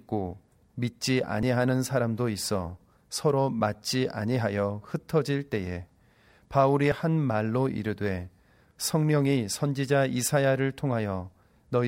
있고 믿지 아니하는 사람도 있어 서로 맞지 아니하여 흩어질 때에 바울이 한 말로 이르되 성령이 선지자 이사야를 통하여 너희